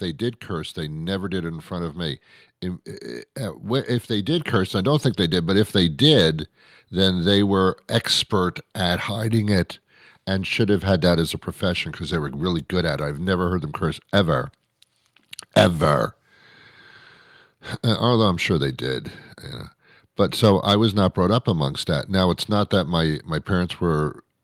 they did curse, they never did it in front of me. Uh, uh, uh, if they did curse, I don't think they did, but if they did, then they were expert at hiding it and should have had that as a profession because they were really good at it. I've never heard them curse ever. Ever. Although I'm sure they did. But so I was not brought up amongst that. Now, it's not that my, my parents were